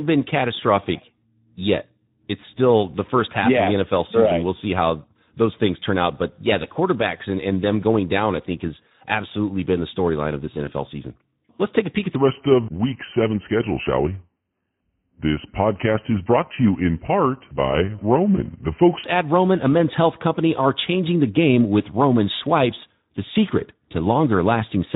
been catastrophic yet. It's still the first half yeah, of the NFL season. Right. We'll see how those things turn out. But yeah, the quarterbacks and, and them going down, I think, has absolutely been the storyline of this NFL season. Let's take a peek at the rest of week seven schedule, shall we? This podcast is brought to you in part by Roman. The folks at Roman, a men's health company, are changing the game with Roman Swipes, the secret to longer lasting